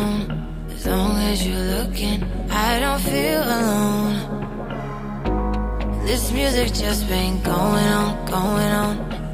As long as you're looking, I don't feel alone. This music just been going on, going on.